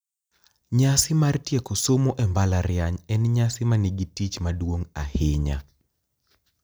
Nyasi mar tieko somo e mbalariany en nyasi ma nigi tich maduong’ ahinya.